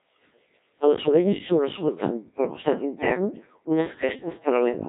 A les orelles hi sobresurten, pel costat intern, unes crestes paral·leles.